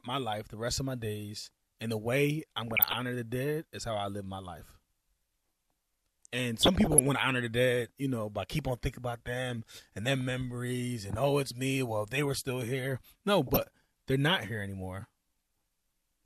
my life the rest of my days. And the way I'm going to honor the dead is how I live my life. And some people want to honor the dead, you know, by keep on thinking about them and their memories and oh, it's me. Well, they were still here, no, but they're not here anymore.